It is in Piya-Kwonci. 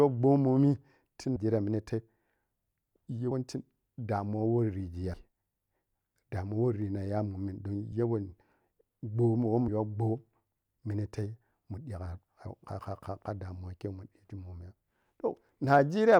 yogbo momi ti nijeriya minetei yawanci damuwa woh rigiya damuwa gbomun woh mun yogbo minetei mudiya kha-ka-ka damun khei mun ɓigi momi toh nigeria